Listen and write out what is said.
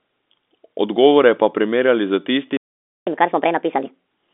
Odgovore pa primerjali z tistim, kar smo prej napisali.